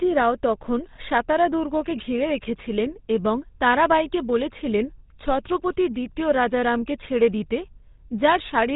রাও তখন সাতারা দুর্গকে ঘিরে রেখেছিলেন এবং তারাবাঈকে বলেছিলেন ছত্রপতি দ্বিতীয় রাজারামকে ছেড়ে দিতে, যাঁর শারীরিক